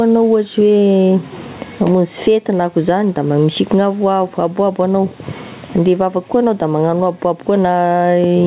anao ohatry hoe hamonzy fety na akoa zany da mani- misiky gn'avoavo aboabo anao ndeha hivavaka koa anao de magnano aboabo koa, na